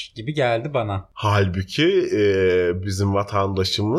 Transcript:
gibi geldi bana. Halbuki e, bizim vatandaşımız